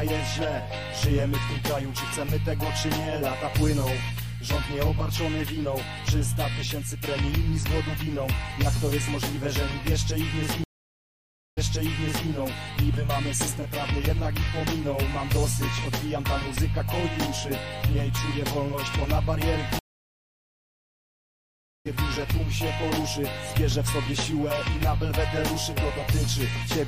jest źle Żyjemy w tym kraju, czy chcemy tego, czy nie Lata płyną, Rząd nieobarczony winą 300 tysięcy premii, inni z głodu winą Jak to jest możliwe, że nikt jeszcze ich nie zginą Niby mamy system prawny, jednak ich pominął Mam dosyć, odbijam ta muzyka kojuszy W niej czuję wolność, ona bariery duże, tłum się poruszy Zbierze w sobie siłę i na belwedę ruszy To dotyczy ciebie